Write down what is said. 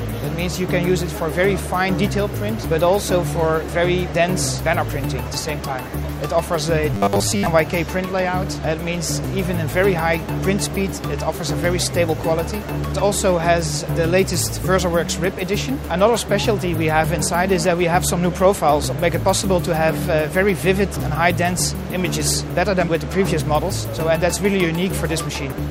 That means you can use it for very fine detail print, but also for very dense banner printing at the same time. It offers a double CMYK print layout. It means even in very high print speed, it offers a very stable quality. It also has the latest VersaWorks RIP edition Another specialty we have inside is that we have some new profiles that make it possible to have uh, very vivid and high dense images, better than with the previous models. So and that's really unique for this machine.